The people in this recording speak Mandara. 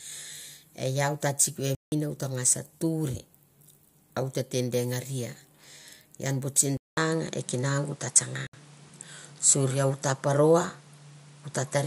e iau tatsik vevin o ta ngas tuir a uta te dengaria ian bu tsingtsang e kinaung ta tsanga, suri u ta paro, uta tare